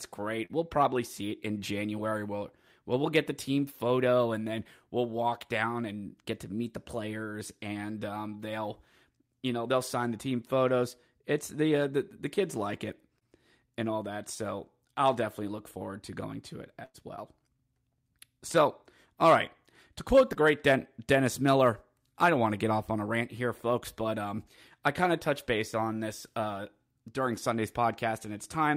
great. We'll probably see it in January. We'll well, we'll get the team photo, and then we'll walk down and get to meet the players, and um, they'll, you know, they'll sign the team photos. It's the, uh, the the kids like it and all that, so I'll definitely look forward to going to it as well. So, all right, to quote the great Den- Dennis Miller, I don't want to get off on a rant here, folks, but um, I kind of touched base on this uh, during Sunday's podcast, and it's time